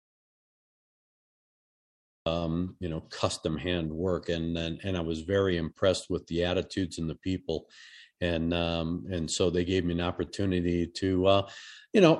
um, you know custom hand work and, and and i was very impressed with the attitudes and the people and um, and so they gave me an opportunity to uh, you know